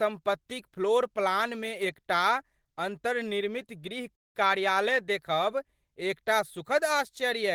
सम्पतिक floor प्लानमे एकटा अन्तर्निर्मित गृह कार्यालय देखब एकटा सुखद आश्चर्य